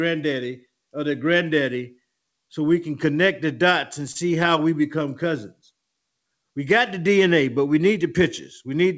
granddaddy or the granddaddy so we can connect the dots and see how we become cousins. We got the DNA, but we need the pictures. We need